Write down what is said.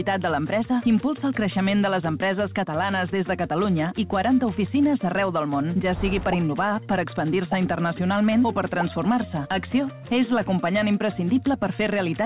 de l'Empresa, impulsa el creixement de les empreses catalanes des de Catalunya i 40 oficines arreu del món, ja sigui per innovar, per expandir-se internacionalment o per transformar-se. Acció és l'acompanyant imprescindible per fer realitat